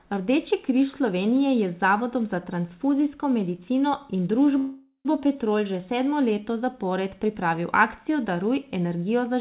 Rdeči križ Slovenije je z Zavodom za transfuzijsko medicino in družbo Petrol že sedmo leto zapored pripravil akcijo Daruj energijo za